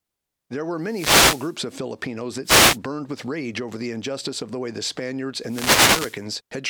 There were many small groups of Filipinos that still burned with rage over the injustice of the way the Spaniards and then the Americans had